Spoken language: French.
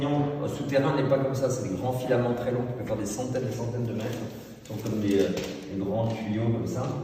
souterrain n'est pas comme ça, c'est des grands filaments très longs qui peuvent faire des centaines et centaines de mètres. sont comme euh, des, grands tuyaux comme ça.